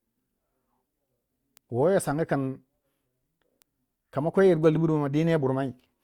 woyo sangkin ka yir gwal dimri mo ma diniya buri mai